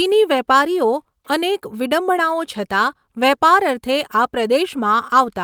ચીની વેપારીઓ અનેક વિડંબણાઓ છતાં વેપાર અર્થે આ પ્રદેશમાં આવતા.